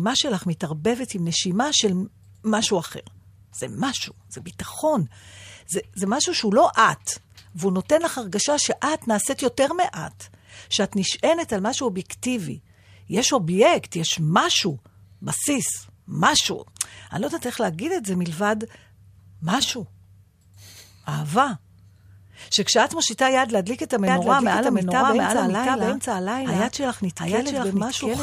שלך מתערבבת עם נשימה של משהו אחר. זה משהו, זה ביטחון. זה, זה משהו שהוא לא את, והוא נותן לך הרגשה שאת נעשית יותר מעט, שאת נשענת על משהו אובייקטיבי. יש אובייקט, יש משהו, בסיס, משהו. אני לא יודעת איך להגיד את זה מלבד משהו, אהבה. שכשאת מושיטה יד להדליק את המנורה מעל המיטה באמצע הלילה, היד שלך נתקלת במשהו